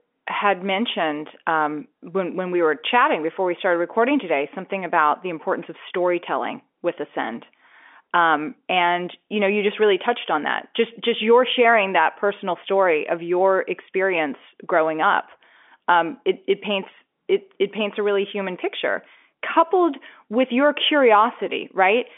had mentioned um, when when we were chatting before we started recording today something about the importance of storytelling with Ascend, um, and you know you just really touched on that. Just just your sharing that personal story of your experience growing up, um, it, it paints it it paints a really human picture. Coupled with your curiosity, right?